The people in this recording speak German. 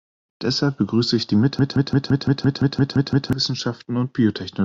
Deshalb begrüße ich die Mitteilung Biowissenschaften und Biotechnologie.